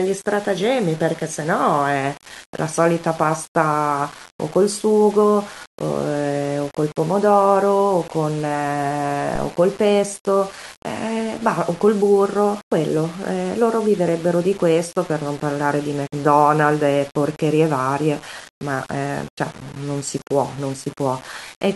gli stratagemmi perché sennò è la solita pasta o col sugo o, eh, o col pomodoro o, con, eh, o col pesto eh, bah, o col burro, quello. Eh, loro viverebbero di questo per non parlare di McDonald's e porcherie varie, ma eh, cioè, non si può, non si può. E